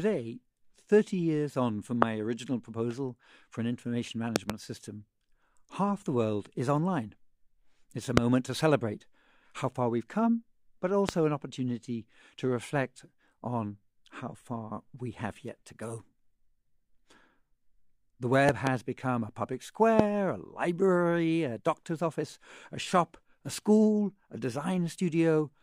Today, 30 years on from my original proposal for an information management system, half the world is online. It's a moment to celebrate how far we've come, but also an opportunity to reflect on how far we have yet to go. The web has become a public square, a library, a doctor's office, a shop, a school, a design studio,